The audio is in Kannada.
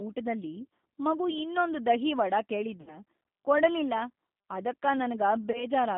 ಊಟದಲ್ಲಿ ಮಗು ಇನ್ನೊಂದು ದಹಿ ವಡಾ ಕೇಳಿದ್ರ ಕೊಡಲಿಲ್ಲ ಅದಕ್ಕ ನನಗ ಬೇಜಾರಾತ್.